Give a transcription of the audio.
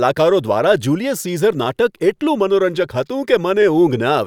કલાકારો દ્વારા Julius Caesar નાટક એટલું મનોરંજક હતું કે મને ઊંઘ ન આવી.